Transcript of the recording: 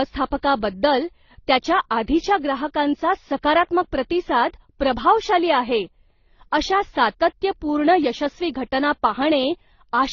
व्यवस्थापकाबद्दल त्याच्या आधीच्या ग्राहकांचा सकारात्मक प्रतिसाद प्रभावशाली आहे. अशा सातत्यपूर्ण यशस्वी घटना पाहणे